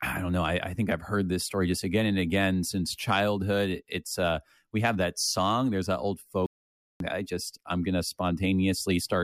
I don't know. I, I, think I've heard this story just again and again since childhood. It's uh, we have that song. There's that old folk I just I'm gonna spontaneously start